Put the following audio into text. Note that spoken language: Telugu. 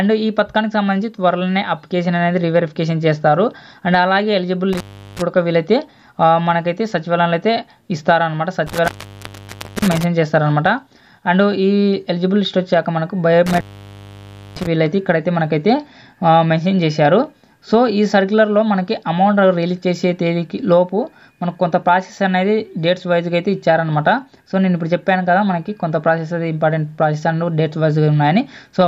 అండ్ ఈ పథకానికి సంబంధించి త్వరలోనే అప్లికేషన్ అనేది రివెరిఫికేషన్ చేస్తారు అండ్ అలాగే ఎలిజిబుల్ కూడా వీలైతే మనకైతే సచివాలయంలో అయితే ఇస్తారనమాట మెన్షన్ చేస్తారనమాట అండ్ ఈ ఎలిజిబుల్ లిస్ట్ వచ్చాక మనకు బయోమెట్రిక్ వీళ్ళైతే ఇక్కడైతే మనకైతే మెన్షన్ చేశారు సో ఈ సర్క్యులర్లో మనకి అమౌంట్ రిలీజ్ చేసే తేదీకి లోపు మనకు కొంత ప్రాసెస్ అనేది డేట్స్ వైజ్గా అయితే ఇచ్చారనమాట సో నేను ఇప్పుడు చెప్పాను కదా మనకి కొంత ప్రాసెస్ అది ఇంపార్టెంట్ ప్రాసెస్ అండ్ డేట్స్ వైజ్గా ఉన్నాయని సో